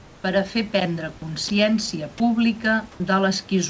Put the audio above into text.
per a fer prendre consciència pública de